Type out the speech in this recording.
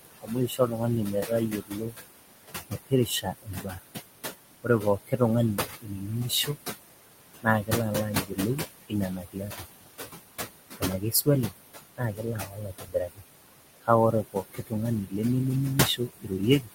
amu isho oltungani metayiolo merisha imbaa. Ore pooki tungani oiningisho naa kelo alo ayiolou ina natiaakaki tena ke swali naa kelo awal aitobiraki . Naa ore pooki tungani lemeininingisho eirorieki